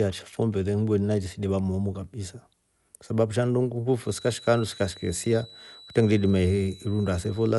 sha fo mbele nweni nalisidi iva momuu kabisa kwasababu shandu ngufu sika shika handu shikase sia kwete ngili ilima iruunda se fo